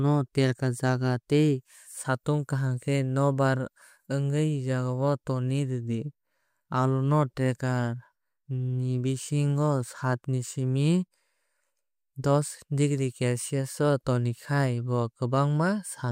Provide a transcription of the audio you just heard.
no telkar jaga tei satung kaham khe nokbar wngnai jagao tonwi rwdi. Alu no telkar ni bisingo saat ni simi das degree celsius o tonikhai bo kwbangma sal